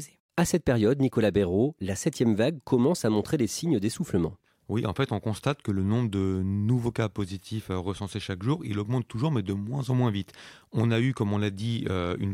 À cette période, Nicolas Béraud, la septième vague commence à montrer les signes d'essoufflement. Oui, en fait, on constate que le nombre de nouveaux cas positifs euh, recensés chaque jour, il augmente toujours, mais de moins en moins vite. On a eu, comme on l'a dit, euh, une